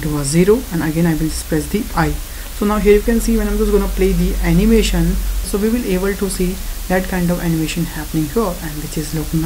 a 0 and again I will just press the I. So now here you can see when I'm just gonna play the animation so we will able to see that kind of animation happening here and which is look